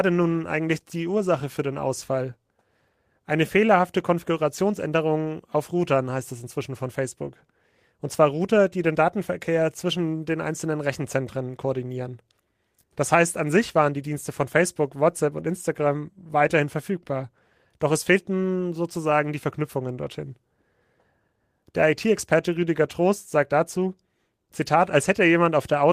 denn nun eigentlich die Ursache für den Ausfall? Eine fehlerhafte Konfigurationsänderung auf Routern heißt es inzwischen von Facebook. Und zwar Router, die den Datenverkehr zwischen den einzelnen Rechenzentren koordinieren. Das heißt, an sich waren die Dienste von Facebook, WhatsApp und Instagram weiterhin verfügbar. Doch es fehlten sozusagen die Verknüpfungen dorthin. Der IT-Experte Rüdiger Trost sagt dazu, Zitat, als hätte jemand auf der